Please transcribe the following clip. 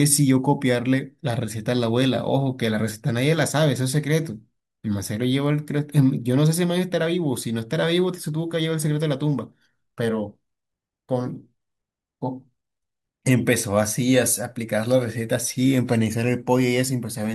decidió copiarle la receta a la abuela. Ojo, que la receta nadie la sabe, eso es secreto. El man se lo llevó el cre- em, Yo no sé si el man estará vivo, si no estará vivo, se tuvo que llevar el secreto de la tumba. Pero con, con- empezó así a, s- aplicar la receta, así, empanizar el pollo y eso, empezó a